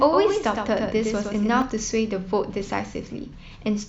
always doubted this was enough to sway the vote decisively and